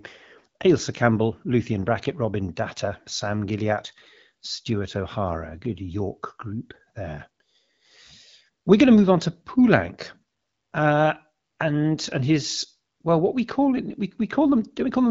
Ailsa Campbell, Luthien Brackett, Robin Data, Sam Gilliatt, Stuart O'Hara. Good York group there. We're going to move on to Poulenc, uh, and and his well, what we call it, we, we call them, do we call them